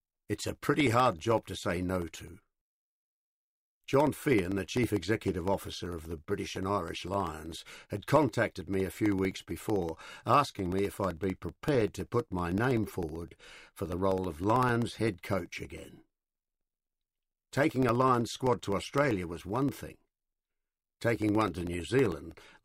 It's a pretty hard job to say no to. John Feehan, the chief executive officer of the British and Irish Lions, had contacted me a few weeks before, asking me if I'd be prepared to put my name forward for the role of Lions head coach again. Taking a Lions squad to Australia was one thing. Taking one to New Zealand